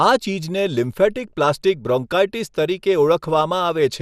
આ ચીજને lymphatic plastic bronchitis તરીકે ઓળખવામાં આવે